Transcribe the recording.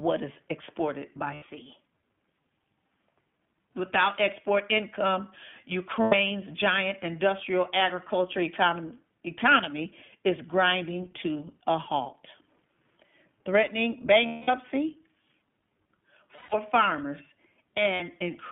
what is exported by sea. Without export income, Ukraine's giant industrial agriculture economy, economy is grinding to a halt. Threatening bankruptcy for farmers and